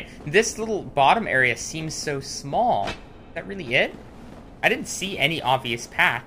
This little bottom area seems so small. Is that really it? I didn't see any obvious paths.